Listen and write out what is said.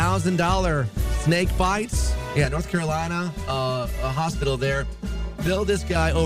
$89,000 snake bites. Yeah, North Carolina, uh, a hospital there, billed this guy over